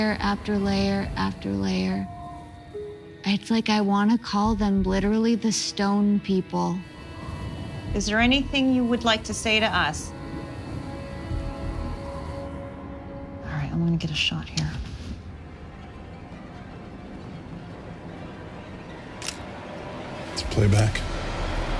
after layer after layer. It's like I want to call them literally the stone people. Is there anything you would like to say to us? All right, I'm going to get a shot here. Playback.